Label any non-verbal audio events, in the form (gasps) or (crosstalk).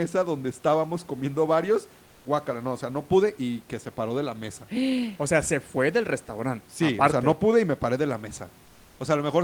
mesa donde estábamos comiendo varios. Guácala, no, o sea, no pude y que se paró de la mesa. (gasps) O sea, se fue del restaurante. Sí, o sea, no pude y me paré de la mesa. O sea, a lo mejor